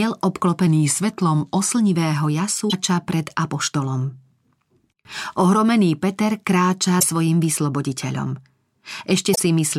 obklopený svetlom oslnivého jasu kráča pred apoštolom. Ohromený Peter kráča svojim vysloboditeľom. Ešte si myslí,